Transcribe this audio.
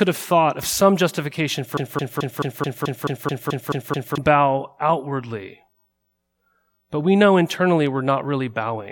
have thought of some justification for bow outwardly, but we know internally we're not really bowing.